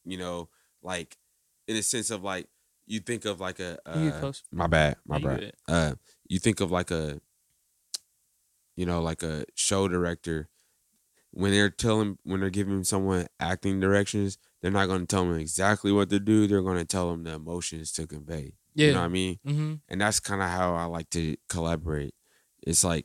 you know, like in a sense of like you think of like a uh, my bad, my bad. Uh you think of like a you know, like a show director when they're telling when they're giving someone acting directions, they're not going to tell them exactly what to do. They're going to tell them the emotions to convey. Yeah. You know what I mean? Mm-hmm. And that's kind of how I like to collaborate. It's like,